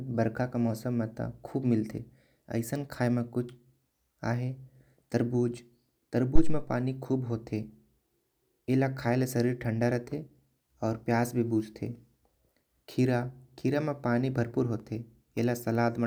बरखा के मौसम म खूब मिलते। ऐसन खाए म कुछ आहे तरबूज तरबूज म पानी खूब होते ऐला खाए ले शरीर ठंडा रहते। आऊ प्यास भी बुझते खीरा खीरा म पानी भरपूर होते। ऐला सलाद